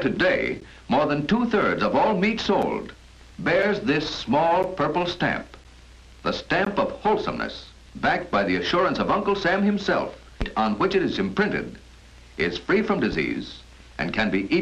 today, more than two-thirds of all meat sold bears this small purple stamp, the stamp of wholesomeness, backed by the assurance of Uncle Sam himself, on which it is imprinted, is free from disease, and can be